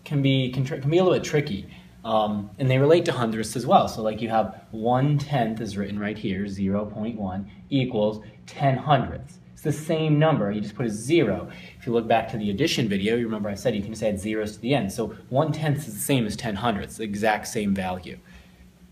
can be, can, can be a little bit tricky um, and they relate to hundredths as well. So like you have one tenth is written right here, 0.1 equals 10 hundredths. It's the same number, you just put a zero. If you look back to the addition video, you remember I said you can just add zeros to the end. So one tenth is the same as 10 hundredths, the exact same value.